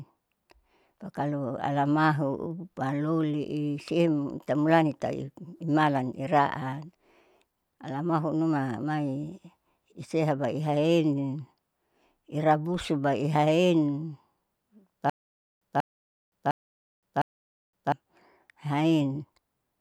o kalo alamahu paloli i siem itamulani tau i imalan iraan alahu numa amai iseha bae ihaeni irabusu bae ohaeni palo, haein